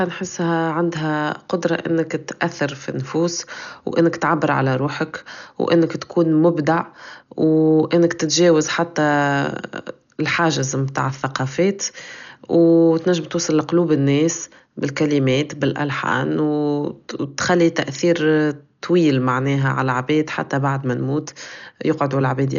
عندها قدرة انها تأثر فالنفوس و انك تعبر على روحك و انك تكون مبدع و انك تتجاوز حتى الحاجز متاع الثقافات و تنجم توصل لقلوب الناس بلكلمات بالاحان مع انو تخلي تأثير طويل معناها عل عباد حتى بعد مانموت يقعدو العباد